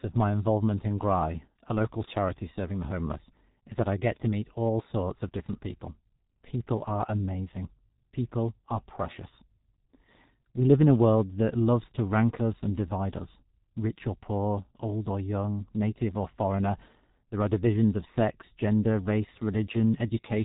of my involvement in Graih, a local charity serving the homeless, is that I get to meet all sorts of different people. People are amazing. People are precious. We live in a world that loves to rank us and divide us. Rich or poor, old or young, native or foreigner, there are divisions of sex, gender, race, religion, education,